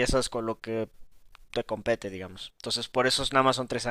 empiezas con lo que te compete, digamos. Entonces, por eso nada más son tres